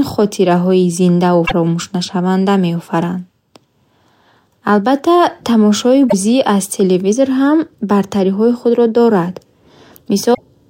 хотираҳои зиндаву фаромӯшнашаванда меофаранд. Албатта, тамошои бозӣ аз телевизор ҳам бартариҳои худро дорад. Мисол